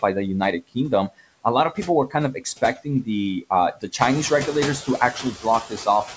by the United Kingdom. A lot of people were kind of expecting the uh, the Chinese regulators to actually block this off,